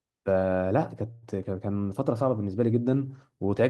فلا كانت كان كان فتره صعبه بالنسبه لي جدا وتعبت